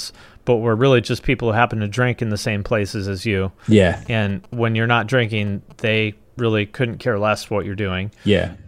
but were really just people who happen to drink in the same places as you. Yeah. And when you're not drinking, they really couldn't care less what you're doing. Yeah.